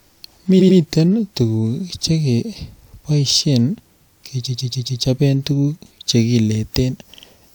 Miten tuguk che keboishen kechoben tuguk che kileten